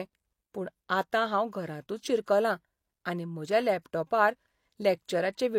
पूण आतां हांव घरांतूच शिरकलां आनी म्हज्या लॅपटॉपार लॅक्चराचें